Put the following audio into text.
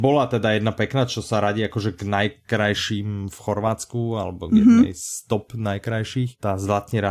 bola teda jedna pekná, čo sa radí akože k najkrajším v Chorvátsku, alebo k mhm. jednej mm -hmm. z top najkrajších. Tá Zlatnira,